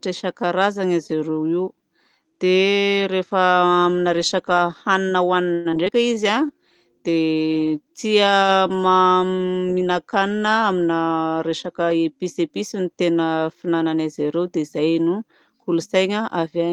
isan-karazany zareo io. Dia rehefa amina resaka hanina ohanina ndraika izy dia tia ma- mihinan-kanina amina resaka épices épices no tena fihinanan'i zareo. Dia izay no kolontsaina avy